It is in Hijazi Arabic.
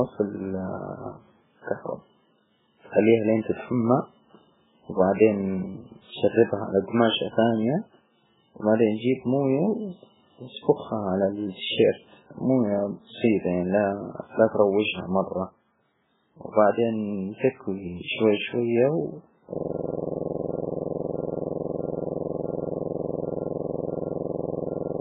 في الكهرباء تخليها لين تتحمى وبعدين تشربها على جماشة ثانيه، وبعدين نجيب موية وتبخها على التيشيرت مويه بسيطة، يعني لا- لا تروشها مرة. وبعدين تكوي شوي- شوي. الجماشة